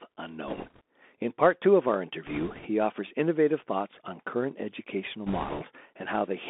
unknown. In part two of our interview, he offers innovative thoughts on current educational models and how they